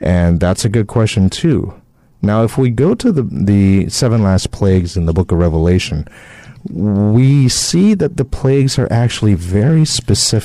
And that's a good question too. Now, if we go to the the seven last plagues in the Book of Revelation, we see that the plagues are actually very specific.